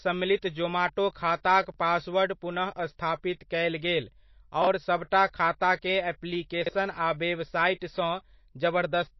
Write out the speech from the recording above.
सम्मिलित जोमाटो खाताक पासवर्ड पुनः स्थापित कयल गेल आओर सभटा खाताकेँ एप्लिकेशन आ वेबसाइट सँ जबरदस्ती